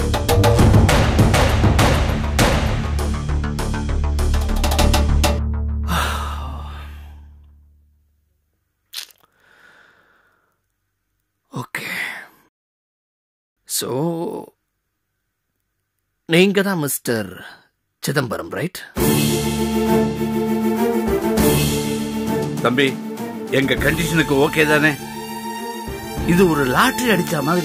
so நீங்கள் தான் mister Chidambaram right தம்பி எங்க கண்டிஷனுக்கு ஓகே தானே இது ஒரு லாட்டரி அடிச்ச மாதிரி